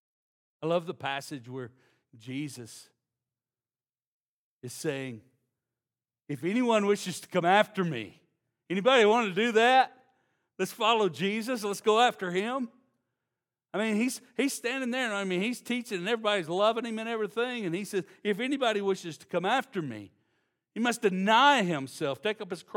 I love the passage where Jesus is saying, if anyone wishes to come after me, anybody want to do that? Let's follow Jesus. Let's go after him. I mean, he's, he's standing there, and I mean, he's teaching, and everybody's loving him and everything. And he says, If anybody wishes to come after me, he must deny himself, take up his